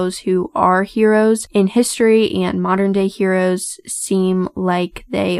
who are heroes in history and modern day heroes seem like they